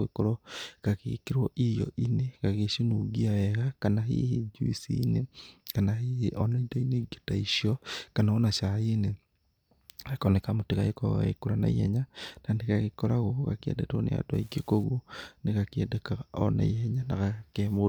gũgĩkorwo gagĩgĩkĩrwo irio-inĩ gagĩcinungia wega, kana hihi juici-inĩ kana hihi ona ĩndo inĩ ĩngĩ ta icio kana ona cai-inĩ. Nako nĩ kamũtĩ gagĩkoragwo gagĩkũra naihenya na nĩ gagĩkoragwo gakĩendetwo nĩ andũ aingĩ koguo nĩ gakĩendekaga onaĩhenya na gagakĩhe mũndũ